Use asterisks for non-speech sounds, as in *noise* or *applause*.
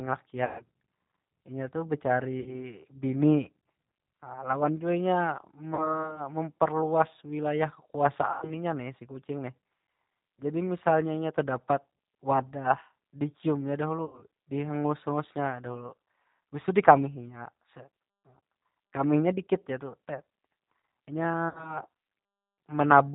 lakian, inya tu becari bini.lawan jua inya me- memperluas wilayah kekuasaan inya nih si kucing nih. jadi misalnya inya tedapat wadah, diciumnya dahulu. Dihengus- hengusnya dahulu, habis tu dikamihinya. *unintelligible* Kamihinya dikit ja tu. Inya menabung